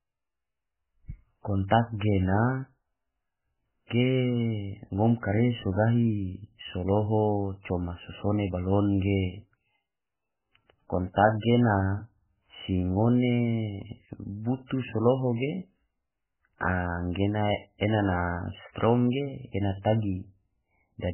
Kontak gena ge ngom kare so gahi so loho coma so sone balon ge, kontak gena si ngone butu so loho ge anggena ena na strom ge ena tagi dadi